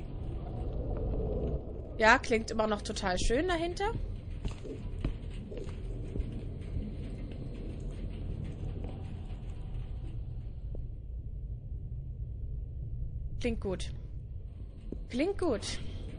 Ja, klingt immer noch total schön dahinter. Klingt gut. Klingt gut.